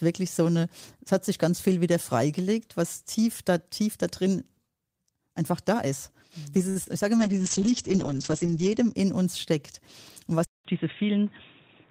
wirklich so eine, es hat sich ganz viel wieder freigelegt, was tief da, tief da drin einfach da ist. Mhm. Dieses, ich sage mal, dieses Licht in uns, was in jedem in uns steckt und was durch diese vielen